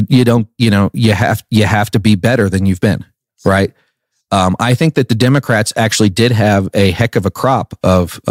you don't, you know, you have you have to be better than you've been, right? Um, I think that the Democrats actually did have a heck of a crop of